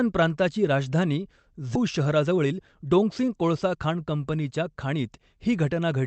प्रांताची राजधानी शहराजवळील डोंगक्सिंग कोळसा खाण कंपनीच्या खाणीत ही घटना